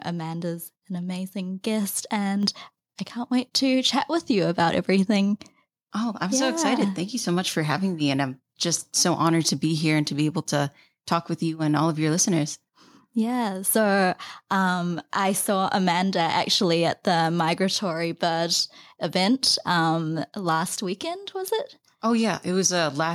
Amanda's an amazing guest and I can't wait to chat with you about everything. Oh, I'm yeah. so excited. Thank you so much for having me. And I'm just so honored to be here and to be able to talk with you and all of your listeners. Yeah, so um, I saw Amanda actually at the migratory bird event um, last weekend, was it? Oh, yeah. It was uh, last